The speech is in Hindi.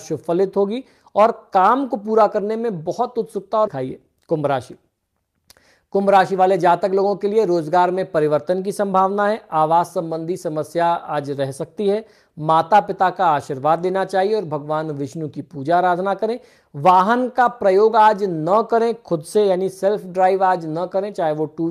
शुभ फलित होगी और काम को पूरा करने में बहुत उत्सुकता और दिखाइए कुंभ राशि कुंभ राशि वाले जातक लोगों के लिए रोजगार में परिवर्तन की संभावना है आवास संबंधी समस्या आज रह सकती है माता पिता का आशीर्वाद देना चाहिए और भगवान विष्णु की पूजा आराधना करें वाहन का प्रयोग आज न करें खुद से यानी सेल्फ ड्राइव आज न करें चाहे वो टू